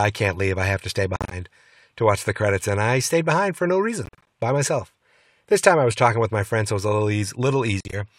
I can't leave. I have to stay behind to watch the credits. And I stayed behind for no reason by myself. This time I was talking with my friends, so it was a little, e- little easier.